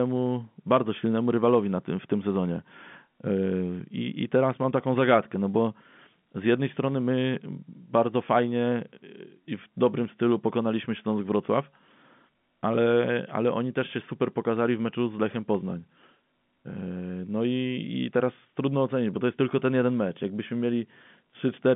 silnemu, bardzo silnemu rywalowi na tym, w tym sezonie. E, I, I teraz mam taką zagadkę, no bo z jednej strony my bardzo fajnie i w dobrym stylu pokonaliśmy Śląsk Wrocław, ale, ale oni też się super pokazali w meczu z Lechem Poznań. E, no i, i teraz trudno ocenić, bo to jest tylko ten jeden mecz. Jakbyśmy mieli 3,